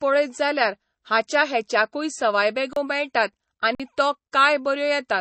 पळयत जाल्यार, हाच्या हेच्याकून सवाय बॅगो मेळटात आनी तो काय बऱ्यो येतात.